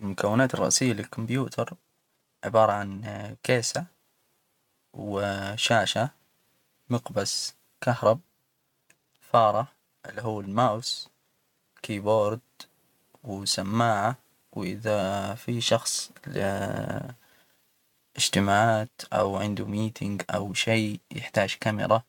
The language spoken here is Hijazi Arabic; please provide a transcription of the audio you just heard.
المكونات الرئيسية للكمبيوتر عبارة عن كيسة، وشاشة، مقبس كهرب، فارة اللي هو الماوس ، كيبورد وسماعة، وإذا في شخص ل إجتماعات أو عنده ميتنج أو شي يحتاج كاميرا،